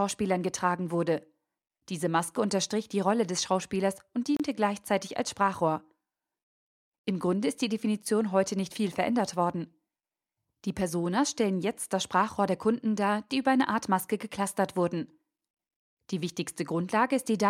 Schauspielern getragen wurde. Diese Maske unterstrich die Rolle des Schauspielers und diente gleichzeitig als Sprachrohr. Im Grunde ist die Definition heute nicht viel verändert worden. Die Personas stellen jetzt das Sprachrohr der Kunden dar, die über eine Art Maske geclustert wurden. Die wichtigste Grundlage ist die